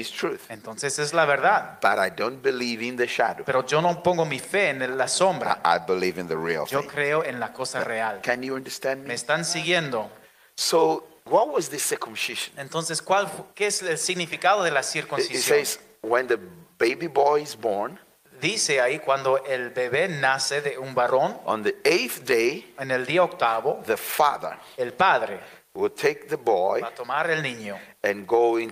it's truth. Entonces es la verdad. But I don't believe in the shadow. Pero yo no pongo mi fe en la sombra. I, I believe in the real yo thing. creo en la cosa But real. Can you understand me? me están siguiendo. So, what was the circumcision? Entonces, ¿cuál, ¿qué es el significado de la circuncisión? It says, when the baby boy is born, Dice ahí cuando el bebé nace de un varón. On the eighth day, en el día octavo, the father, el padre, will take the boy, va a tomar el niño, and go